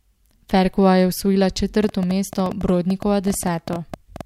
Ferkova je osvojila četrto mesto, Brodnikova deseto.